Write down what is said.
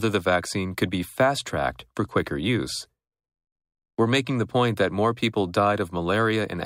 the vaccine could be fast tracked for quicker use. We're making the point that more people died of malaria in